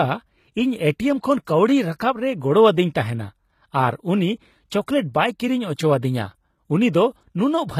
ᱠᱚᱲᱟ ᱤᱧ ᱮᱴᱤᱮᱢ ᱠᱷᱚᱱ ᱠᱟᱹᱣᱰᱤ ᱨᱟᱠᱟᱵ ᱨᱮᱭ ᱜᱚᱲᱚᱣᱟᱫᱤᱧ ᱛᱟᱦᱮᱱᱟ ᱟᱨ ᱩᱱᱤ ᱪᱚᱠᱚᱞᱮᱴ ᱵᱟᱭ ᱠᱤᱨᱤᱧ ᱚᱪᱚᱣᱟᱫᱤᱧᱟ ᱾ ᱩᱱᱤ ᱫᱚ ᱱᱩᱱᱟᱹᱜ